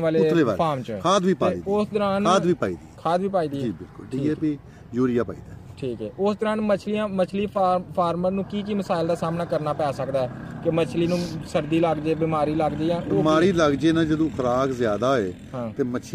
ਵਾਲੇ ਫਾਰਮ ਚ ਖਾਦ ਵੀ ਪਾਈ ਉਸ ਦੌਰਾਨ ਖਾਦ ਵੀ ਪਾਈ ਦੀ ਖਾਦ ਵੀ ਪਾਈ ਦੀ ਜੀ ਬਿਲਕੁਲ ਡੀਏਪੀ ਯੂਰੀਆ ਪਾਈ ਠੀਕ ਹੈ ਉਸ ਤਰ੍ਹਾਂ ਮੱਛਲੀਆਂ ਮੱਛਲੀ ਫਾਰਮਰ ਨੂੰ ਕੀ ਕੀ ਮਸਾਇਲ ਦਾ ਸਾਹਮਣਾ ਕਰਨਾ ਪੈ ਸਕਦਾ ਹੈ ਕਿ ਮੱਛੀ ਨੂੰ ਸਰਦੀ ਲੱਗ ਜੇ ਬਿਮਾਰੀ ਲੱਗ ਜੇ ਜਾਂ ਬਿਮਾਰੀ ਲੱਗ ਜੇ ਨਾ ਜਦੋਂ ਖੁਰਾਕ ਜ਼ਿਆਦਾ ਹੋਏ ਤੇ ਮੱਛੀ